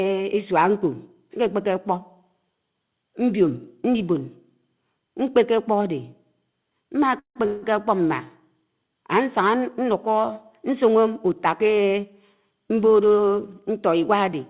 ēsua āko āde m̄ma kpēkē ākpo̱ m̄bio̱m, mibo̱n, nk̄pek̄e ákpo̱ āde m̄ma, àsana ñluko̱ ñsono̱ uta ke mbo̱d nto̱ igwa ade